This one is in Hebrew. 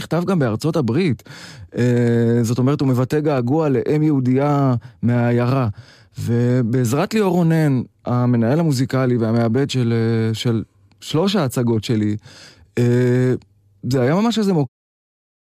נכתב גם בארצות הברית. אה, זאת אומרת, הוא מבטא געגוע לאם יהודייה מהעיירה. ובעזרת ליאור רונן, המנהל המוזיקלי והמעבד של, אה, של שלוש ההצגות שלי, אה, זה היה ממש איזה מוקש שחשבנו